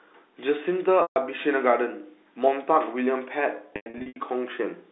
Jacintha Abisheganaden Montague William Pett and Lee Kong Chian